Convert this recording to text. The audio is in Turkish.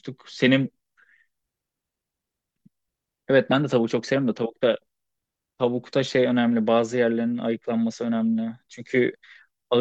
Senin evet ben de tavuğu çok severim de tavukta tavukta şey önemli. Bazı yerlerin ayıklanması önemli. Çünkü